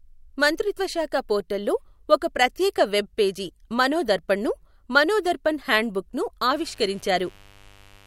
మంత్రిత్వశాఖ పోర్టల్లో ఒక ప్రత్యేక వెబ్ పేజీ మనోదర్ఫణ్ను, మనోదర్పణ్ హ్యాండ్ బుక్ను ఆవిష్కరించారు.